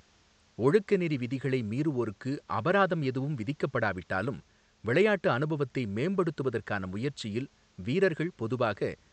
ஒழுக்கநெறி விதிகளை மீறுவோருக்கு அபராதம் எதுவும் விதிக்கப்படாவிட்டாலும், விளையாட்டு அனுபவத்தை மேம்படுத்துவதற்கான முயற்சியில் வீரர்கள் பொதுவாக